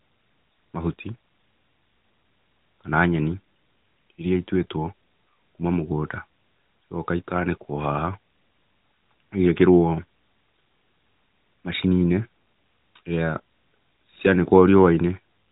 mahũti kana nyeni irĩa ituĩtwo kũma mũgũnda, igoka ikanĩkwo haha, igekĩrwo macini-inĩ iria cianĩkwo riũa-inĩ nĩ